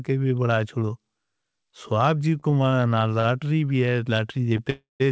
دے وی وڈے چھوڑو۔ سہاگ جی کمار، انام لاٹری وی اے، لاٹری جیب